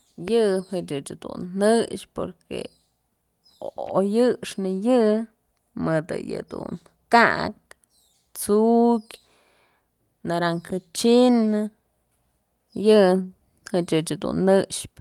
yë ëch dun jëxpë porque oy jëxnë yë mëdë yëdun ka'ak, tsu'ukyë, naranja china, yë ëch dun jëxpë.